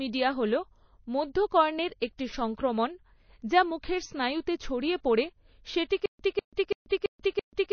media হল মধ্যকর্ণের একটি সংক্রমণ, যা মুখের স্নায়ুতে ছড়িয়ে পড়ে সেটিকে